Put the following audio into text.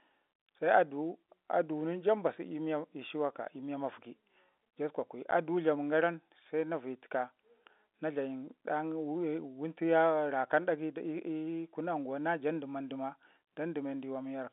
se aduwu nin aduwu ja mbasi i shi woka ii miya maugi se aduwau tlamin gara nin se na vəyi təka na dlam rakan ɗagai ii kunu anguwa na jak dəma dəma dan dəmai ndiwa wara